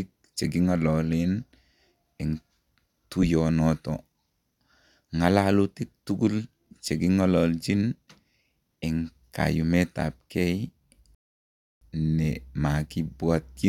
chekingalalen eng tuyonoto, ngalalutik tukul chekingalalchin eng kayumetabken ne makibwatyin